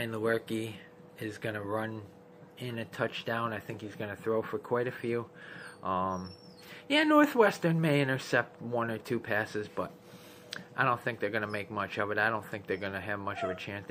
Lewerke is going to run in a touchdown. I think he's going to throw for quite a few. Um, yeah, Northwestern may intercept one or two passes, but I don't think they're going to make much of it. I don't think they're going to have much of a chance.